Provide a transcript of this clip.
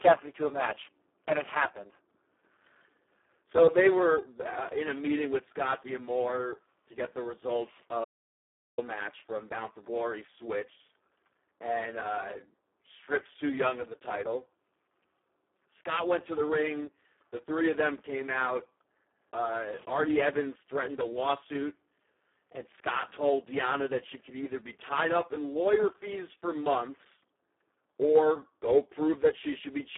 Cassidy to a match, and it happened. So they were uh, in a meeting with Scott D'Amore to get the results of match from Bound for Glory switched, and uh, stripped Su Yung of the title. Scott went to the ring. The three of them came out. Uh, RD Evans threatened a lawsuit, and Scott told Deonna that she could either be tied up in lawyer fees for months or go prove that she should be